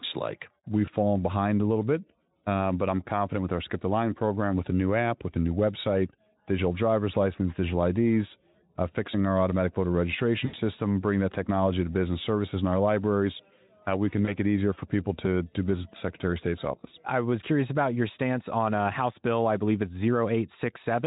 looks like. We've fallen behind a little bit, um, but I'm confident with our Skip the Line program, with a new app, with a new website, digital driver's license, digital IDs, uh, fixing our automatic voter registration system, bringing that technology to business services in our libraries, uh, we can make it easier for people to do business with the Secretary of State's office. I was curious about your stance on a uh, House Bill, I believe it's 0867.